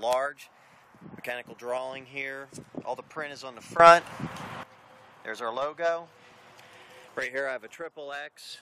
large mechanical drawing here. All the print is on the front. There's our logo. Right here I have a triple X.